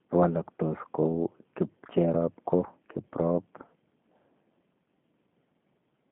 waloktos kou Cherop ko Kiprop,